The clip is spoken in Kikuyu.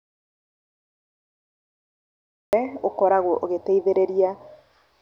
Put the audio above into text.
ũkoragwo ũgĩteithĩrĩria